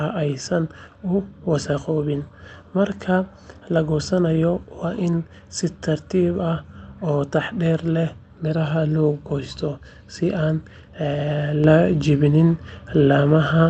aysan u wasakhoobin. Marka la goosanayo, waa in si tartiib ah oo taxadar leh miraha loo goostaa si aan la jebin laamaha